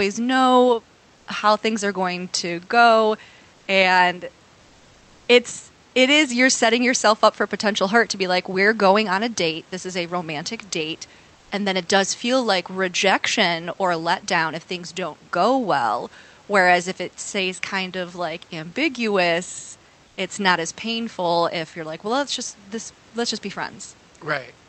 know how things are going to go and it's it is you're setting yourself up for potential hurt to be like we're going on a date this is a romantic date and then it does feel like rejection or letdown if things don't go well whereas if it stays kind of like ambiguous it's not as painful if you're like well let's just this let's just be friends right